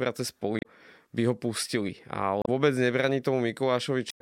s by ho pustili. Ale vôbec nebraní tomu Mikulášovi Černákovi,